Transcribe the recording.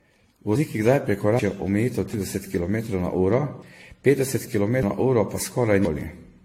Vozniki kdaj prekoračijo omejitev trideset kilometrov na uro, petdeset kilometrov na uro pa skoraj nikoli.